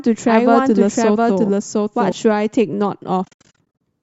I want to travel to Lesotho what should I take note of